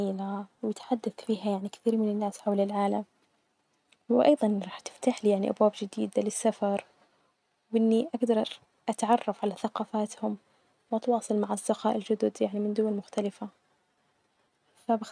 جميلة ويتحدث فيها يعني كثير من الناس حول العالم، وأيضا راح تفتحلي يعني أبواب جديدة للسفر، وإني أجدر أتعرف علي ثقافاتهم وأتواصل مع الأصدقاء الجدد من دول مختلفة،